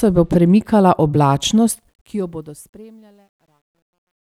se bo premikala oblačnost, ki jo bodo spremljale rahle padavine.